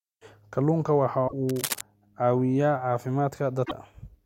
Kalluunku waxa uu caawiyaa caafimaadka